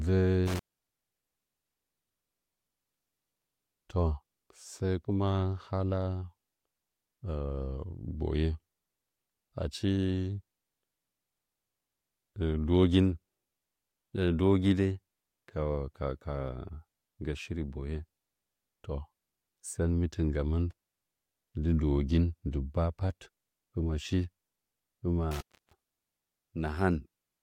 dzə'ə toh sai kuma hala boye achi ndewogin ndɨwayi dei ka ka shire boyen toh sən mitin gamɨn nggɨ dəwogin dɨgba apat shi ma nahan